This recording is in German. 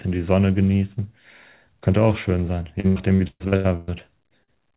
die Sonne genießen. Könnte auch schön sein, je nachdem, wie das Wetter wird.